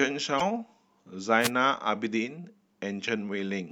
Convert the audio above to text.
Chen Show Mao Zainal Abidin and Chan Wei Ling